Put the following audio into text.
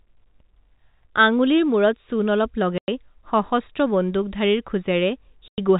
আঙুলিৰ মূৰত চূণ অলপ লগাই সশস্ত্ৰ বন্দুকধাৰীৰ খোজেৰে সি